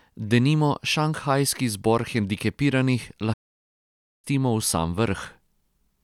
Denimo Šanghajski zbor hendikepiranih uvrstimo v sam vrh.